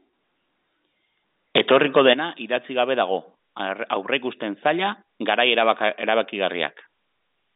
Etorriko dena idatzi gabe dago, aurreikusten zaila, garai erabakigarriak...